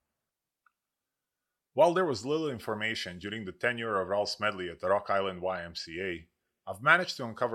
While there was little information during the tenure of Ralph Smedley at the Rock Island YMCA, I've managed to uncover